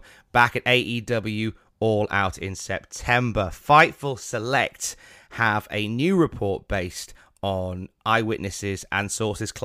back at AEW All Out in September. Fightful Select have a new report based on eyewitnesses and sources